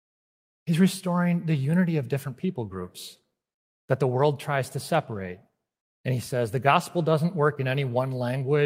He's restoring the unity of different people groups that the world tries to separate. And he says, the gospel doesn't work in any one language.